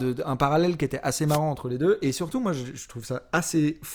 un parallèle qui était assez marrant entre les deux et surtout moi je trouve ça assez